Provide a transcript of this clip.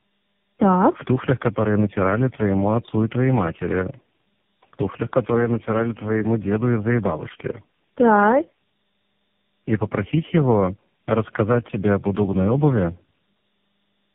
Так. В туфлях, которые натирали твоему отцу и твоей матери. В туфлях, которые натирали твоему деду и твоей бабушке. Так. И попросить его рассказать тебе об удобной обуви,